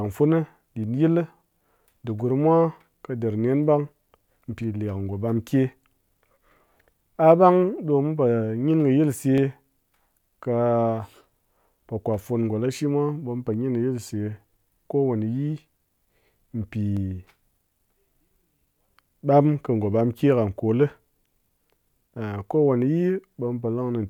fun ɗin yil di grum mwa kɨ ɗir nen ɓang pi le kɨ ngo ɓamke. A ɓang ɗo mu po gyin kɨ yilse ka̱-a pokop fun ngo lashi mwa ɓe mun po ngin kɨ yilse kowane yii pi-i ɓam kɨ ngo ɓam ke kɨ kol li, kowane yii ɓe mu po li kini